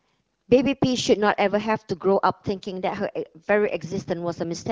baby P should not ever have to grow up thinking that her very existence was a